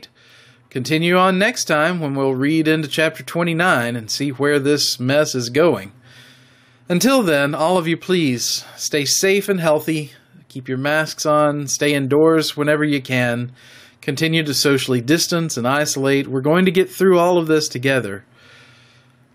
Continue on next time when we'll read into chapter 29 and see where this mess is going. Until then, all of you please stay safe and healthy, keep your masks on, stay indoors whenever you can, continue to socially distance and isolate. We're going to get through all of this together.